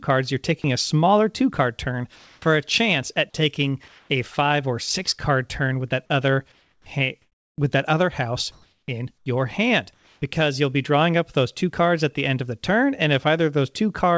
cards, you're taking a smaller two card turn for a chance at taking a five or six card turn with that other ha- with that other house in your hand because you'll be drawing up those two cards at the end of the turn. And if either of those two cards